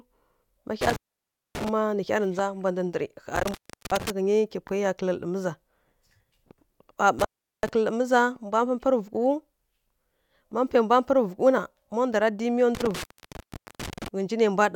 má kuma nǝ hya rǝ ndza mbwa ndǝ ndǝrǝ ƙha ghǝnyi tǝ pwai ya kǝlǝ rǝ lǝ miza. Ƙha mma kǝlǝ rǝ lǝ miza mbwa mpǝmparǝ vughǝw. Má pwai mpamparǝ vughǝ nǝ ndwara dyi miya ndu ghǝnji nai mbwa